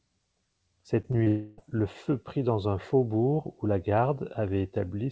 Cette nuit-là le feu prit dans un faubourg où la garde avait établi